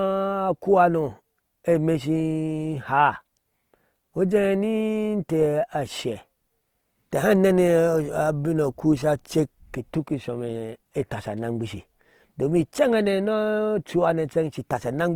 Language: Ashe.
a kuhano emɛɛshi haa iwoje ni intee ashe ke hai neni abin noaku sa cek kɛɛ tuk sophe etasha mangwizi